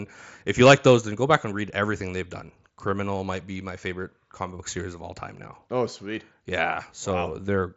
if you like those, then go back and read everything they've done. Criminal might be my favorite comic book series of all time now. Oh sweet! Yeah, so wow. they're